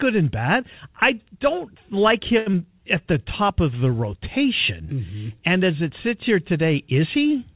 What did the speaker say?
good and bad. I don't like him at the top of the rotation. Mm-hmm. And as it sits here today, is he?